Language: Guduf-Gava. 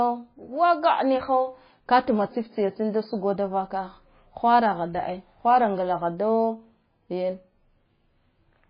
waha niho ka tma tsitsiya tsin da sugo da vakaha ai hwara hda ai, hwara ngla hda